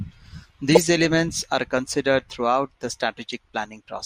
These elements are considered throughout the strategic planning